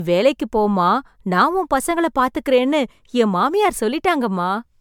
வேலைக்கு போம்மா, நான் உன் பசங்கள பாத்துக்கறேன்னு என் மாமியார் சொல்லிட்டாங்கம்மா.